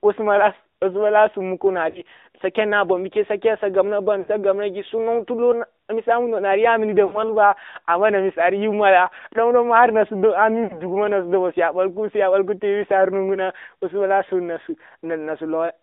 ъoh sumalasum muko nari swakena ban bike saken sa gabna ban su nwong tulo yawini da malba ama na nusari yu mala nwong nwongna ma har ami dugu na su dobo suya ъallkin suya balkun tebe misari nungunan ъo su balasum nasu nasu